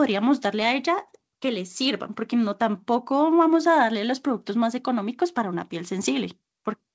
podríamos darle a ella que le sirvan, porque no tampoco vamos a darle los productos más económicos para una piel sensible. Por-